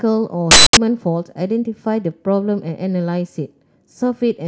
or human fault identify the problem and analyse it solve it